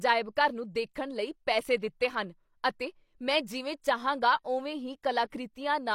ਅਜਾਇਬ ਘਰ ਨੂੰ ਦੇਖਣ ਲਈ ਪੈਸੇ ਦਿੱਤੇ ਹਨ, ਅਤੇ ਮੈਂ ਜਿਵੇਂ ਚਾਹਾਂਗਾ ਉਵੇਂ ਹੀ ਕਲਾਕ੍ਰਿਤੀਆਂ ਨਾਲ